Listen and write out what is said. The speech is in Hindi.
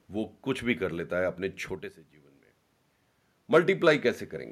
वो कुछ भी कर लेता है अपने छोटे से जीवन में मल्टीप्लाई कैसे करेंगे